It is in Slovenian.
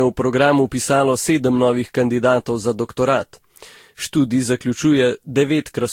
v program vpisalo sedem novih kandidatov za doktorat, študij zaključuje devet